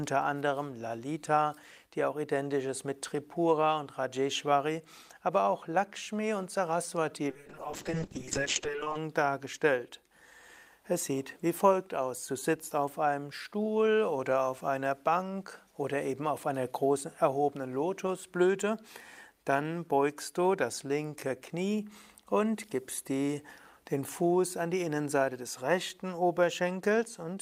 unter anderem Lalita, die auch identisch ist mit Tripura und Rajeshwari, aber auch Lakshmi und Saraswati werden oft in dieser Stellung dargestellt. Es sieht wie folgt aus. Du sitzt auf einem Stuhl oder auf einer Bank oder eben auf einer großen erhobenen Lotusblüte. Dann beugst du das linke Knie und gibst die, den Fuß an die Innenseite des rechten Oberschenkels und